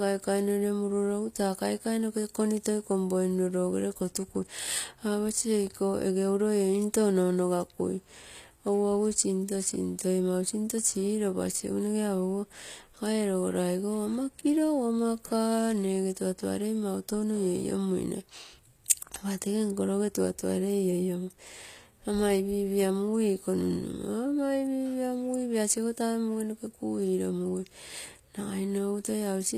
kaikai norilo mururologu nagai toi taa kaikai noke koni kompoinuio logere kotukui. Apasi eiko euro einto en-onogakui, ogui ogui sinto, sinto ei mau sinto siro pasi egu mge apogiguo aga ue logoro aigou ama kilo gomaka, kilo gomaka mne ege tuatuarei mau tou ioiomui. Lopate gee nko loge tuatuarei ioiomui, ama ipipiamuguiiko nunnumo ama ipipiamubui ipia sigo tai muge noke kuiilomugui. Nagai no toi aposi